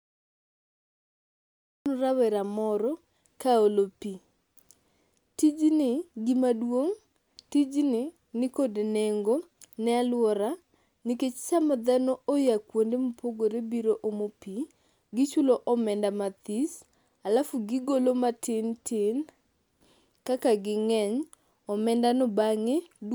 rawera moro kaolo pi. Gimaduong', tijni nikod nengo ne alwora nikech sama dhano oya kuonde mopogore biro omo pi, gichulo omenda mathis alafu gigolo matintin kaka ging'eny omenda no bang'e